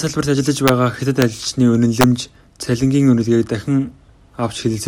салбарт ажиллаж байгаа хятад ажилчны үнэлэмж, цалингийн үнэлгээг дахин авч хэлэлцэж